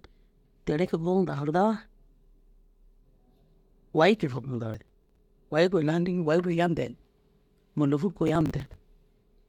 tere subu unnu dagirdaa wayi gii fokdindo dagirdi wayi kôoli wayi gor yaam ndenni mûlofur koo yam nderig.